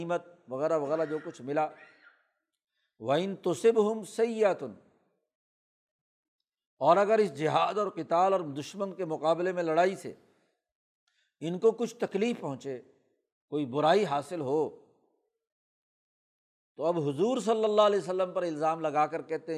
غنیمت وغیرہ وغیرہ جو کچھ ملا و ان تو صب ہم سیا اور اگر اس جہاد اور کتال اور دشمن کے مقابلے میں لڑائی سے ان کو کچھ تکلیف پہنچے کوئی برائی حاصل ہو تو اب حضور صلی اللہ علیہ وسلم پر الزام لگا کر کہتے ہیں